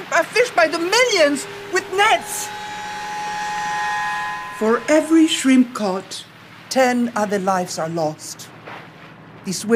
are fished by the millions with nets. For every shrimp caught, ten other lives are lost. These